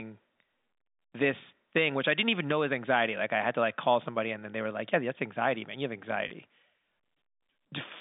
this thing which i didn't even know is anxiety like i had to like call somebody and then they were like yeah that's anxiety man you have anxiety